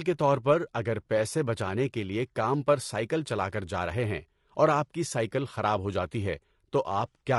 کے طور پر، اگر پیسے بچانے کے لئے کام پر سائیکل چلا کر جا رہے ہیں اور آپ کی سائیکل خراب ہو جاتی ہے، تو آپ کیا